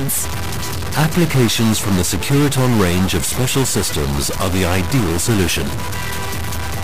applications from the Securiton range of special systems are the ideal solution.